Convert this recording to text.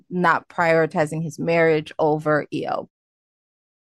not prioritizing his marriage over ELQ.